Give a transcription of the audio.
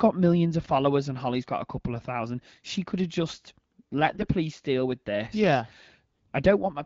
got millions of followers and holly's got a couple of thousand she could have just let the police deal with this yeah I don't want my